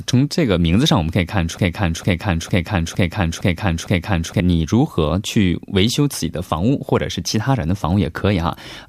从这个名字上我们可以看出你如何去维修自己的房屋，或者是其他人的房屋也可以哈。